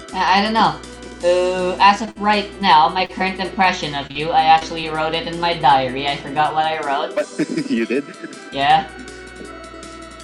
I, don't know. Uh, as of right now, my current impression of you, I actually wrote it in my diary. I forgot what I wrote. What? you did? Yeah.